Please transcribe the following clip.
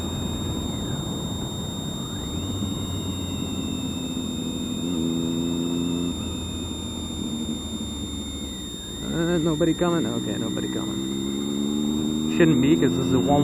nobody coming? Okay, nobody coming. Shouldn't be, because this is a one-way